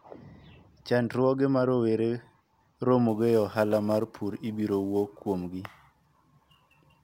Chandruoge ma rowere romogo e ohala mar pur ibiro wuo kuomgi.